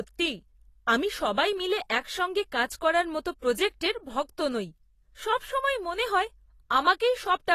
সত্যিই আমি সবাই মিলে একসঙ্গে কাজ করার মতো প্রজেক্টের ভক্ত নই; সবসময়ই মনে হয় আমাকেই সবটা